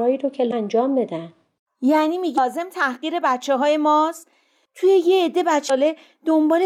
رو که انجام بدن. یعنی میگی لازم تحقیر بچه های ماست؟ توی یه عده بچه ساله دنبال